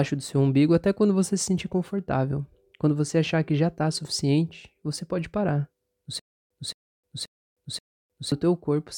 do seu umbigo até quando você se sentir confortável. Quando você achar que já está suficiente, você pode parar no seu o teu corpo